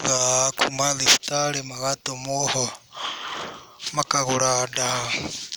thutha wa kuma thibitarĩ magatũmwo ho, makagũra ndawa.